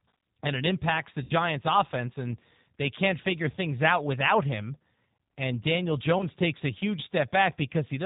and it impacts the Giants offense and they can't figure things out without him, and Daniel Jones takes a huge step back because he